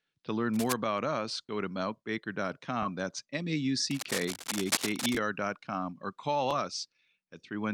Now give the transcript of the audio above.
To learn more about us, go to mauckbaker.com. That's M A U C K B A K E R.com or call us at